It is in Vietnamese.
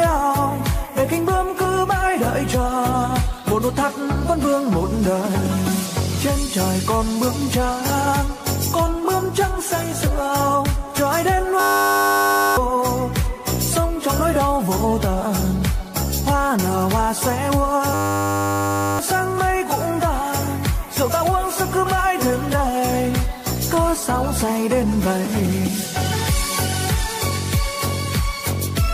ông để cánh bướm cứ mãi đợi chờ một nụ thắt con vương một đời trên trời con bướm trắng con bướm trắng say rượu trời đến hoa hồ sống trong nỗi đau vô tận hoa nở hoa sẽ mua sáng mây cũng đã rượu ta uống sao cứ mãi đường đời có sáu say đến vậy